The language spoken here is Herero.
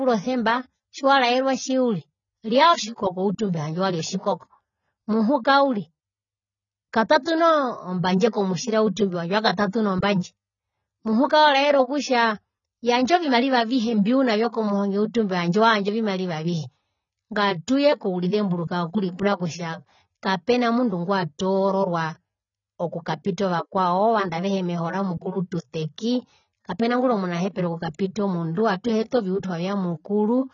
osemba tjiwaraerwa tji uriri ryaa otjikoko kutja utumbe handje wari otjikoko muhuka uri tatuna ombandje komutjira kutja utumbe handje wakatatuna handje wakatatuna ombandje muhuka waraerwa kutja yandja ovimariva avihe mbiunavyo komuhonge utumbe handje waandja ovimariva avihe ngatuye kourizemburuka wokuripura kutja kapena mundu ngwatoororwa okukapita ovakwao ovandu avehe meho ra mukuru tuteki kapena nguri omunahepero okukapita omundu atuhe owete oviutwa vya mukuru